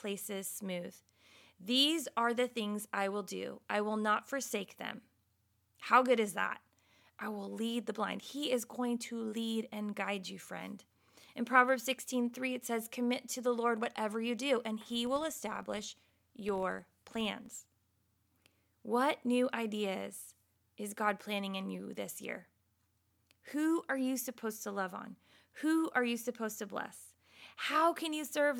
places smooth. These are the things I will do. I will not forsake them. How good is that? I will lead the blind. He is going to lead and guide you, friend. In Proverbs 16:3 it says, "Commit to the Lord whatever you do, and he will establish your plans." What new ideas is God planning in you this year? Who are you supposed to love on? Who are you supposed to bless? How can you serve